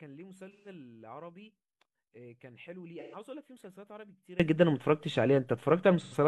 كان ليه مسلسل عربي إيه، كان حلو ليه عاوز اقول لك في مسلسلات عربي كتيره جدا أنا ما اتفرجتش عليها انت اتفرجت على مسلسلات